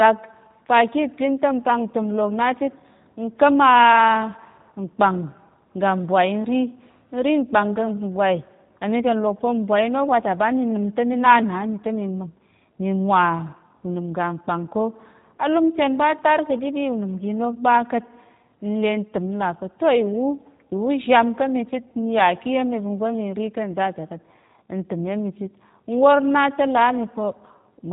rak, n fa ki ìpin te n pak ntəm nlok na chit n ka̱m nkpàng ngga mbwai n rí mma mi kà̱ nlok pa̱ mbwai inok va ta ɓa mi nəm te mí na nna á mi te mi mwa unəm ga nkpàng ko, alum chen ɓa tar ka̱ ɗiɗi, unəm gi inok ɓa ka̱t, n le n təm n là pa̱ to ìwu, ìwu zham ká̱ mi chit n yà ki iya̱m ivəngva̱ mi rí ká̱ nda ta̱ ka̱t. N təm ya̱m mi chit, n wór na te là á mi pa̱